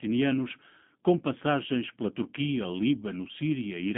palestinianos, com passagens pela Turquia, Líbano, Síria,